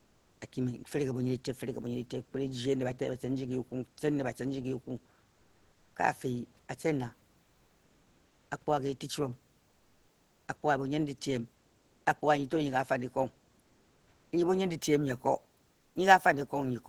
ba kye me n-fire ke bunyindyitiem, n-fire ke bunyindyiteim, n-kped e jye ne baten batein ji ke kwu, n-tcen ne batcin ji ke kwu ke a fii a a tcen nna? Akpuga ki ti chwom akpuga bunyindyitiem, Akpuga nyi to nyi ke afanikong nyi bunyindyitiem nyi ko nyi a farikong nyi